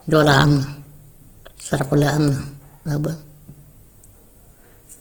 joola am na, saraxule am na, ak ban